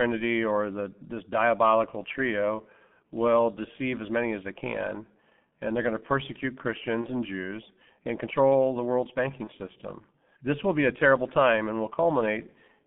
trinity or the, this diabolical trio will deceive as many as they can, and they're going to persecute Christians and Jews and control the world's banking system. This will be a terrible time and will culminate